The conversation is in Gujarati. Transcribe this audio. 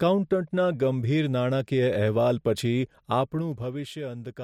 એકાઉન્ટન્ટના ગંભીર નાણાકીય અહેવાલ પછી આપણું ભવિષ્ય